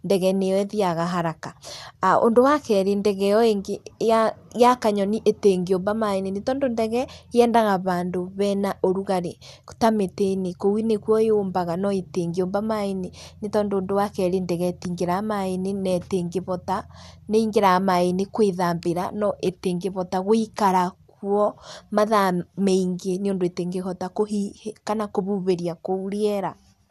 ndege nĩyo ĩthiaga haraka. Ũndũ wa keerĩ, ndege ĩyo ĩngĩ ya kanyoni ĩtĩngĩũmba maĩ-inĩ, nĩ tondũ ndege yendaga bandũ bena ũrugarĩ. Ta mĩtĩinĩ, kũu nĩkuo yũmbaga no ndĩngĩũmba maĩ-inĩ nĩ tondũ ũndũ wa keerĩ ndege ĩtĩingĩraga maĩ-inĩ na ĩtĩbota. nĩ ĩingĩraga maaĩ-inĩ gwĩthambĩra no ĩtĩngĩbota gũikara kuo mathaa mĩingĩ nĩ ũndũ ĩtĩngĩhota kũhhihia kana kũbũbĩria kũu rĩera.